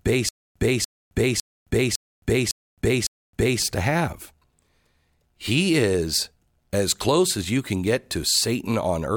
us to have. He is as close as you can get to Satan on